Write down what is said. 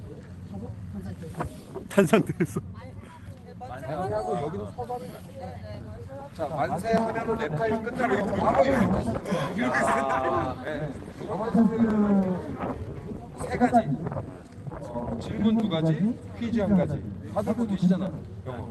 아. 탄상태에서 만세하고 여기서 서서 네, 자 만세하면 랩타임 끝나면 바로 여기 이렇게 쓴다 세 가지 어, 질문 두 가지 퀴즈 한 가지 하던 거 드시잖아 영어